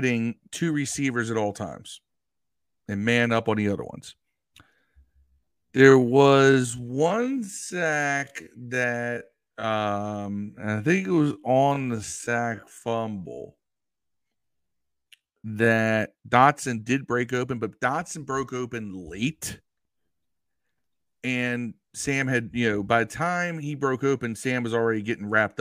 two receivers at all times and man up on the other ones. There was one sack that um, I think it was on the sack fumble that Dotson did break open, but Dotson broke open late and Sam had, you know, by the time he broke open, Sam was already getting wrapped